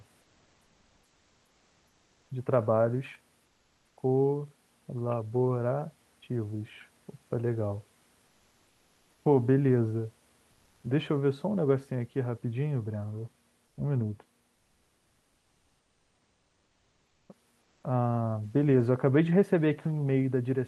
de trabalhos colaborativos. Opa, legal. Pô, beleza. Deixa eu ver só um negocinho aqui rapidinho, Breno. Um minuto. Ah, beleza, eu acabei de receber aqui um e-mail da